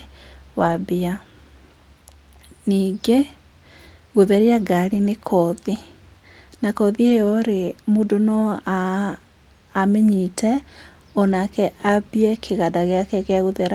wa mbia, ningĩ ngari nĩ kothi na kothi ĩyo mũndũ no amĩnyite na mũndũ anjie kĩganda gĩake gĩa